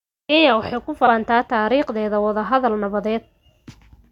Kenya waxay ku faantaa taariikhdeeda wadahadal nabadeed.